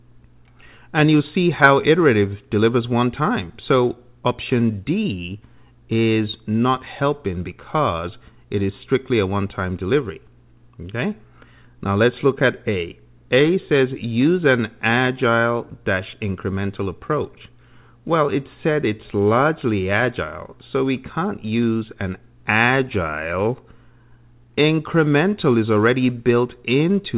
and you'll see how iterative delivers one time. So option D is not helping because it is strictly a one-time delivery, okay? Now let's look at A. A says use an agile dash incremental approach. Well, it said it's largely agile, so we can't use an agile incremental is already built into